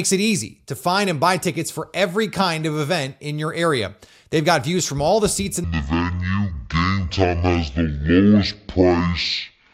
makes it easy to find and buy tickets for every kind of event in your area. They've got views from all the seats in the venue. Game Time has the lowest price